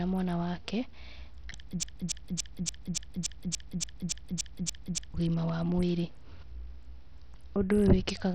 na mwana wake, ũgima wa mwĩrĩ, ũndũ ũyũ wĩkĩkaga